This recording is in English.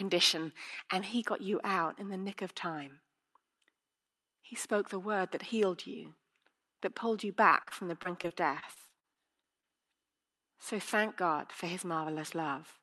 condition, and He got you out in the nick of time. He spoke the word that healed you, that pulled you back from the brink of death. So thank God for His marvelous love,